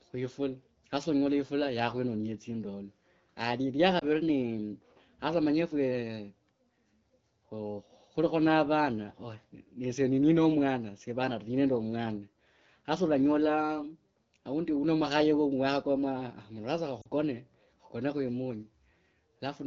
khuifula sasa olanyola yifula yakhwinonia tsindolo lya khaviri ni hasa omanye efwe khu khulikho na vana esye ni no mwana esye vana ndi nende omwana hasa olanyola aundi u no mkhaye wuwo wakhakwa hasa kha khukone kwimunye alafu